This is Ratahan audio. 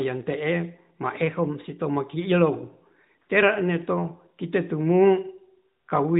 te'e maeho sitou makilou tera ne' to kite tumu kawuyan